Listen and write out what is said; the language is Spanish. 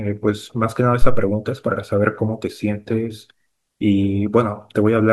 Eh, pues más que nada esa pregunta es para saber cómo te sientes y bueno, te voy a hablar